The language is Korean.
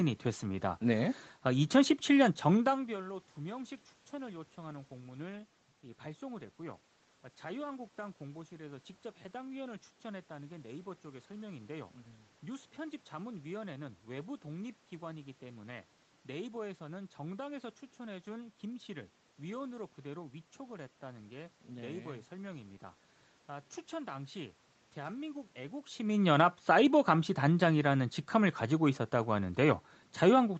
됐습니다. 네. 2017년 아, 정당별로 두 명씩 추천을 요청하는 공문을 발송을 했고요. 아, 자유한국당 공보실에서 직접 해당 위원을 추천했다는 게 네이버 쪽의 설명인데요. 음. 뉴스 편집 자문위원회는 외부 독립 기관이기 때문에 네이버에서는 정당에서 추천해준 김 씨를 위원으로 그대로 위촉을 했다는 게 네. 이버의 설명입니다. 아, 추천 당시 대한민국 애국시민연합 사이버감시단장이라는 직함을 가지고 있었다고 하는데요. 자유한국당의